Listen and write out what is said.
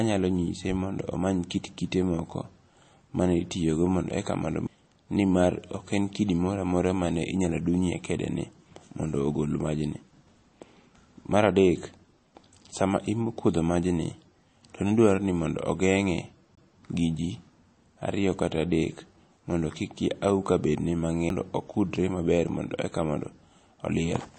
anyalo nyise mondo omany kit kite moko mane itiyogo mondo eka mondo ni mar ok en kidi mora mora ma inyalo duny hiye kedeni mondo ogol majni, maradek sama ikutho majni to ne dwarore ni ogenge' gi ji ariyo kata adek mondo kik awuka bedne mange'ny mondo okudre manyeny eka mondo oliel.